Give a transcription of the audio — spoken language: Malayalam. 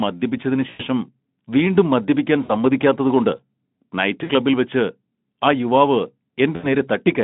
മദ്യപിച്ചതിന് ശേഷം വീണ്ടും മദ്യപിക്കാൻ സമ്മതിക്കാത്തതുകൊണ്ട് നൈറ്റ് ക്ലബ്ബിൽവെച്ച് ആ യുവാവ് എന്റെ നേരെ തട്ടിക്കയറി.